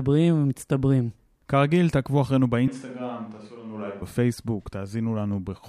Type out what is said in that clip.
ומצטברים. כרגיל, תעקבו אחרינו באינסטגרם, תעשו לנו לייק בפייסבוק, תאזינו לנו בכל